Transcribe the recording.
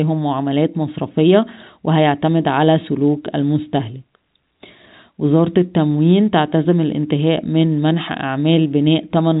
معاملات مصرفية وهيعتمد على سلوك المستهلك وزارة التموين تعتزم الانتهاء من منح أعمال بناء 8